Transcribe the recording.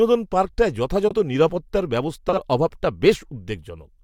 বিনোদন পার্কটায় যথাযথ নিরাপত্তা ব্যবস্থার অভাবটা বেশ উদ্বেগজনক।